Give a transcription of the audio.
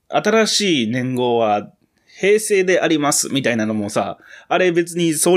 新しい年号は平成でありますみたいなのもさ、あれ別に総